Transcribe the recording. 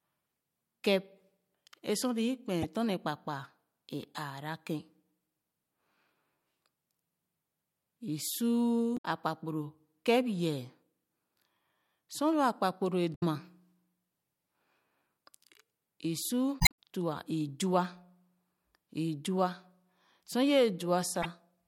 kèp e sor lo okpee torn ne kpakpaa ē aara kèn i su akpakpuru kèp yɛɛ sor lo akpakpuru e ma i su tuah i zua izua sor wɛɛ zua sa